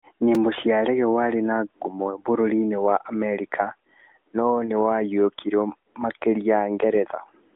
Nyĩmbo cia Reggea warĩ na ngumo bũrũri-inĩ wa Amerika no nĩwaiyũkirio makĩria Ngeretha